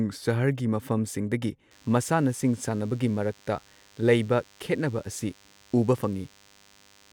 ꯁꯍꯔꯒꯤ ꯃꯐꯝꯁꯤꯡꯗꯒꯤ ꯃꯁꯥꯟꯅꯁꯤꯡ ꯁꯥꯟꯅꯕꯒꯤ ꯃꯔꯛꯇ ꯂꯩꯕ ꯈꯦꯠꯅꯕ ꯑꯁꯤ ꯎꯕ ꯐꯪꯏ꯫